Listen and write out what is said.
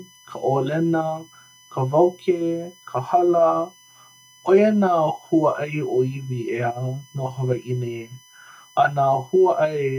ka ʻōlena, ka wauke, ka hala ʻoia nā huaʻai ʻōiwi ʻeā no hawaiʻi nei a nā huaʻai